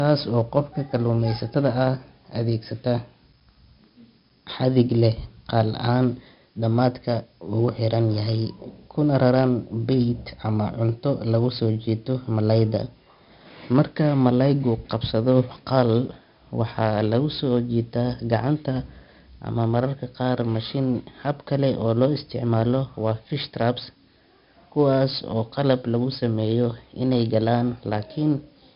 taas oo qofka kalluumeysatada ah uu adeegsado xadhig leh qal aan dhamaadka uga xiran yahay, kuna raran bait ama cunto lagu soo jiito malayda. Marka malaygu qabsado qal, waxaa lagu soo jiitaa gacanta ama mararka qaar mashiin. Hab kale oo loo isticmaalo waa fish traps, kuwaas oo ah qalab lagu sameeyo bir ama bambo oo malayda u oggolaanaya inay galaan laakiin